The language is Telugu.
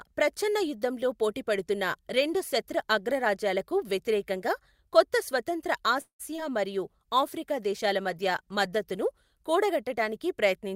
ప్రచ్ఛన్నయుద్ధంలో పోటీ పడుతున్న రెండు శత్రు అగ్రరాజ్యాలకు వ్యతిరేకంగా కొత్త స్వతంత్ర ఆసియా మరియు ఆఫ్రికా దేశాల మధ్య మద్దతును కూడగట్టడానికి ప్రయత్నించారు.